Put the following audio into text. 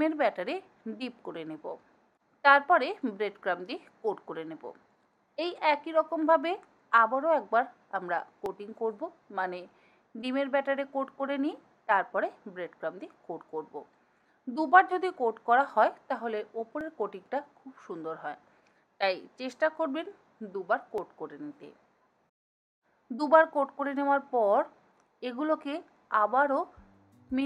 ব্যাটারে deep করে নেব তারপরে ব্রেড ক্রাম দিয়ে কোট করে নেব এই একই রকমভাবে আবারও একবার আমরা কোটিং করব মানে ডিমের ব্যাটারে কোট করে নিই তারপরে ব্রেড ক্রাম দিয়ে কোট করব। দুবার যদি কোট করা হয় তাহলে ওপরের কোটিংটা খুব সুন্দর হয় তাই চেষ্টা করবেন দুবার কোট করে নিতে দুবার কোট করে নেওয়ার পর এগুলোকে আবারও